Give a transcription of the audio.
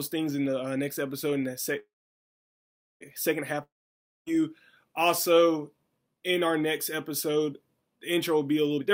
things in the uh, next episode in the se- second half also in our next episode the intro will be a little bit